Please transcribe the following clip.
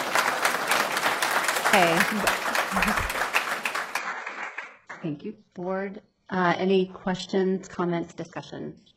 Hey. Thank you. Board uh, any questions, comments, discussion?